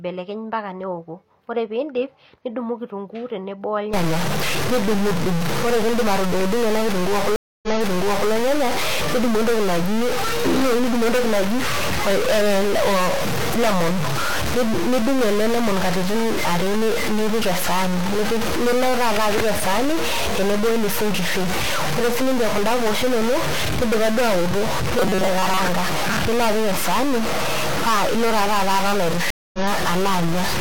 aibelekeny ampaka neoku ore pindip nidumu kitunguu tenebo olnyanya nidung'udung ore pindim atudung'o ena kitunguu okulo nyanya nidumu entoki naji nidumu entoki naji eh lemon nidung ele lemon katitin are nipik esaani nipik nilo taata apik esaani tenebo wele sinkirri ore sininche kunda poosho inonok nidipa duo awoto nindipa aekaranga nilo apik esaani paa ilo taa taata aton aitirring'a alo anya.